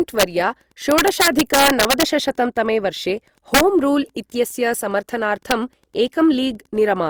वर्या षोडशाधिक नवदशशतं तमे वर्षे होम् रूल् इत्यस्य समर्थनार्थम् एकं लीग् निरमात्।